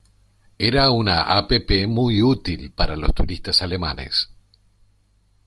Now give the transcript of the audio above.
Era una app muy útil para los turistas alemanes.